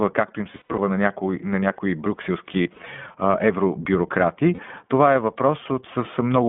както им се струва на някои, на някои брюкселски а, евробюрократи. Това е въпрос от, с много